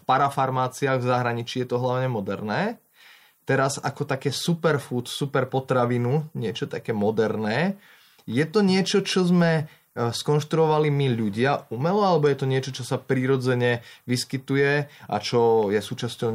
parafarmáciách v zahraničí je to hlavne moderné. Teraz ako také superfood, super potravinu, niečo také moderné. Je to niečo, čo sme e, skonštruovali my ľudia umelo, alebo je to niečo, čo sa prírodzene vyskytuje a čo je súčasťou